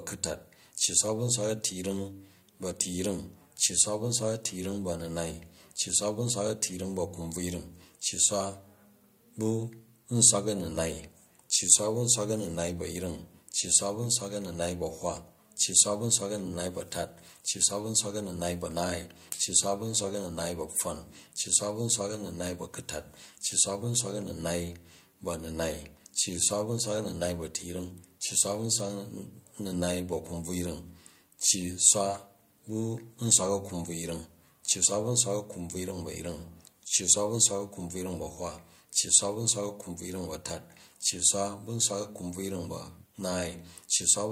a̱ku̱tat, cyi swa bu nswak bu a̱tiyring, cyi swa bu nswak a̱tiyring bu a̱ninai, cyi swa bu nswak a̱tiyring bu a̱kubvuyring, cyi swa bu nswak a̱ninai. cyi swa bu nswak a̱ninai bu a̱yiring, cyi swa bu nswak a̱ninai bu a̱hwa, cyi swa bu nswak a̱ninai bu a̱tat, cyi swa bu nswak a̱ninai bu a̱naai, cyi swa bu nswak a̱ninai bu a̱pfwon, cyi swa bu nswak a̱ninai bu apfwon, cyi swa bu nswak a̱ninai bu a̱ku̱tat, cyi swa bu nswa aninai bu a̱tiyring cyi swa bu nswak a̱ninai bu a̱ninai, cyi swa bu nswak aninai bu a̱kubvuyring, cyi swa bu nswak akubvunyring, cyi swa bu nswak akubvunyring nu a̱yring, cyi swa bu nswak akubvurying bu a̱hwa, cyi swa bu nswak akubvurying bu a̱tat, cyi swa bu nswak akubvurying bu a̱naai, cyi swa bu